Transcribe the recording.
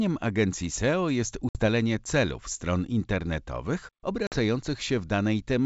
agencji SEO jest ustalenie celów stron internetowych obracających się w danej